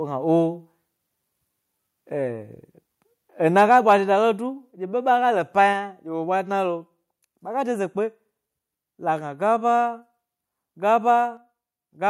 wogna oh eh ena ga bwa da dalo du dye ɓeɓe agale pa yna dye wo ɓwa dnaloo, ɓaga deze kpe ga gna gaba gaba